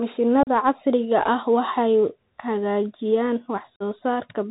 Mashiinnada casriga ah waxay hagaajiyaan wax soo saarka